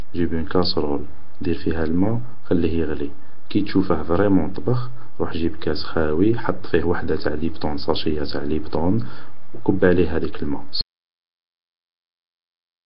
، جيب اون كاسرول دير فيها الما خليه يغلي ، كي تشوفه فريمون طبخ ، روح جيب كاس خاوي ، حط فيه وحدا تاع ليبتون ساشي تاعي ليبتون و كب عليه هداك الما